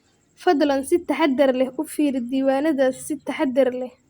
Fadlan si taxaddar leh u fiiri diiwaannadaas si taxaddar leh.